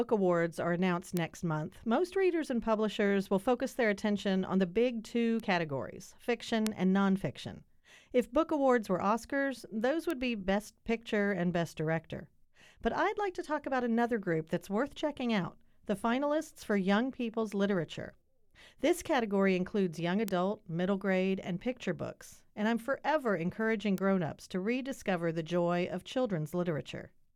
Awards are announced next month, most readers and publishers will focus their attention on the big two categories fiction and nonfiction. If book awards were Oscars, those would be Best Picture and Best Director. But I'd like to talk about another group that's worth checking out the finalists for young people's literature. This category includes young adult, middle grade, and picture books, and I'm forever encouraging grown ups to rediscover the joy of children's literature.